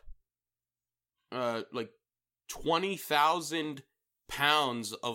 uh, like twenty thousand pounds of